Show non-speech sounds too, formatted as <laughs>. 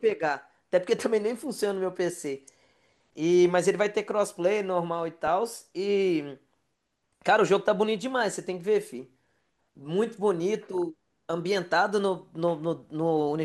pegar. Até porque <laughs> também nem funciona no meu PC. E, mas ele vai ter crossplay normal e tal. E. Cara, o jogo tá bonito demais, você tem que ver, fi. Muito bonito, ambientado no, no, no, no